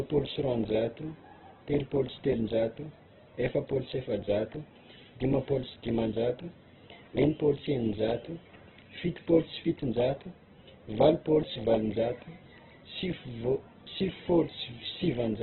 rôpolo sy roanjato, telopolo sy telonjato, efapolo sy efajato, dimampôlo sy dimanjato, enimpôlo sy eninjato, fitopôlo sy fitonjato, valopôlo sy valonjato, sivivo- sivifôlo sy sivanjato,